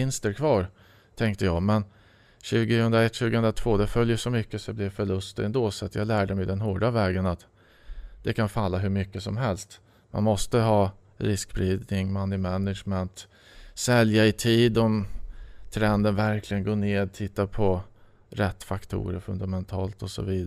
kvar, tänkte jag. Men 2001-2002, det följer så mycket så det blev förluster ändå. Så att jag lärde mig den hårda vägen att det kan falla hur mycket som helst. Man måste ha riskspridning, money management, sälja i tid om trenden verkligen går ned, titta på rätt faktorer fundamentalt och så vidare.